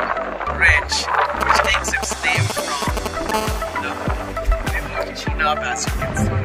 Bridge, which takes its name from the river Chenab as you